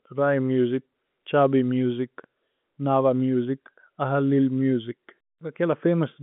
Rhyme music, ഛ്ഹബി music, നവ music, അഹലില് മുസിച്। കേല ഫമോഉസ്